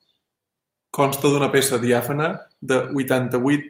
Consta d'una peça diàfana de huitanta-huit